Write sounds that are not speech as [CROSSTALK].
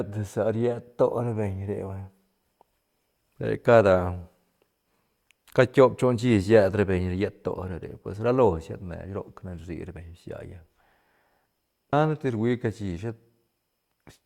sa riet to ra beñ re vay re cada cad tiop choon shí siet ra beñ rie to ra re pues ralo siet ne ra shi roc nac ni rsi ra beñ bsiae lla [UNINTELLIGIBLE] cashi shet